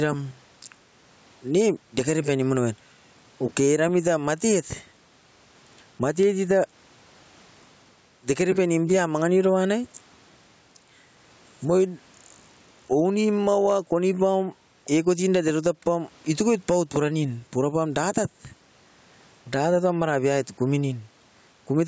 niram nin dekere pai nimun noven, oke eram muitam matet, matet ita dikare pai nimpia mangan iroan nai mout ounim maua konipaum ekotinda detotap pam itukuit paut purannim, purapam datat. Datat amara biai tukuminin, kumit